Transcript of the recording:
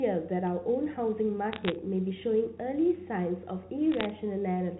fear that our own housing market may be showing early signs of irrationality